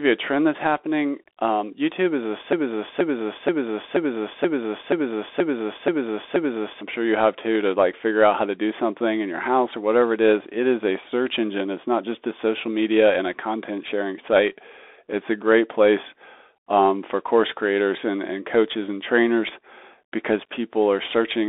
you a trend that's happening, um, YouTube is the second I'm sure you have too to like figure out how to do something in your house or whatever it is. It is a search engine. It's not just a social media and a content sharing site. It's a great place um, for course creators and, and coaches and trainers because people are searching